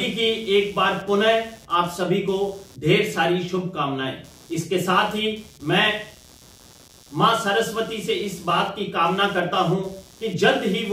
की एक बार पुनः आप सभी को ढेर सारी शुभकामनाएं इसके साथ ही मैं मां सरस्वती से इस बात की कामना करता हूं कि जल्द ही